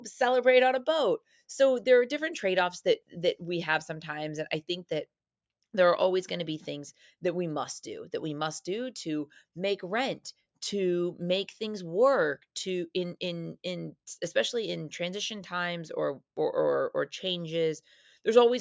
celebrate on a boat. So there are different trade-offs that that we have sometimes and I think that there are always going to be things that we must do that we must do to make rent to make things work to in in in especially in transition times or or or, or changes there's always